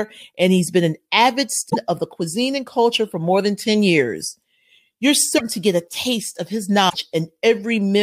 and he's been an avid student of the cuisine and culture for more than 10 years. You're certain to get a taste of his knowledge in every meal